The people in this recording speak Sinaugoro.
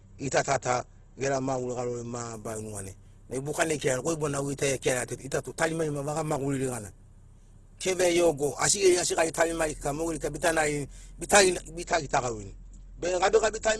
gita ta ta gera maguri garori mabarari nuganai nai bukana ikirarian goi bona au gita ekirato u gita tarimarima vaga maguriri gana keve iogo asi geri asi gari tarimari kika mogeri kika bita naririni bita gita gaurini be gabigabi taimiri